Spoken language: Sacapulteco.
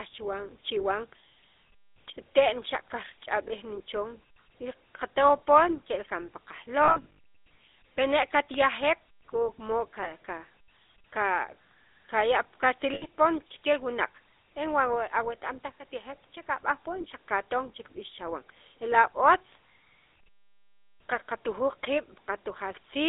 chuwan chiwan ch'ite'n xa' kajrich'ab'ej nichon y li qato poon ke'el kaan pi qajloom pina' katyajek k'o rimod qa kak kaya' katzilij poon che wunaq o awet am taj katyajek che kab'aj poon xaq katon che k'ib'ix chawan ela' otz qatujaal tziij